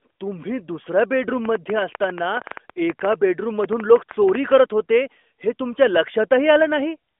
तुम्ही दुसऱ्या बेडरुममध्ये असताना एका बेडरूममधून लोक चोरी करत होते हे तुमच्या लक्षातही आलं नाही?